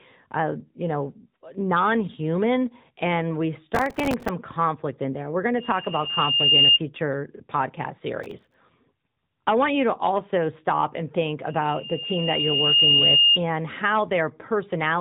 uh, you know non-human and we start getting some conflict in there. We're going to talk about conflict in a future podcast series. I want you to also stop and think about the team that you're working with and how their personality